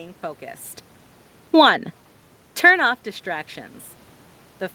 focused. 1. Turn off distractions. The